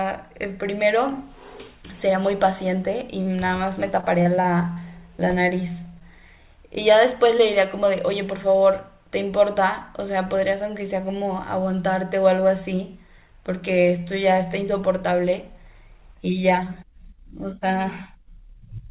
eh, primero sería muy paciente y nada más me taparía la, la nariz. Y ya después le diría como de, oye, por favor, ¿te importa? O sea, podrías aunque sea como aguantarte o algo así, porque esto ya está insoportable y ya. O sea,